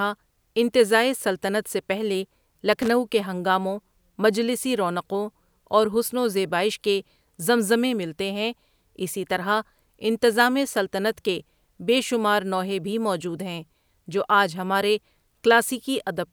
انتزاعِ سلطنت سے پہلے لکھنؤ کے ہنگاموں، مجلسی رونقوں اور حسن و زیبائش کے زمزمے ملتے ہیں اسی طرح انتظام سلطنت کے بےشمار نوحے بھی موجود ہیں جو آج ہمارے کلاسیکی ادب